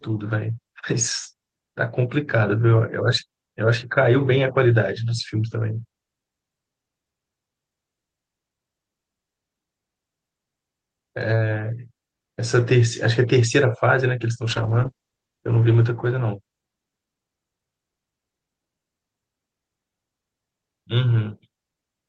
tudo, velho. Mas tá complicado, viu? Eu acho, eu acho que caiu bem a qualidade dos filmes também. É, Essa terceira, acho que é a terceira fase, né, que eles estão chamando. Eu não vi muita coisa, não. Uhum,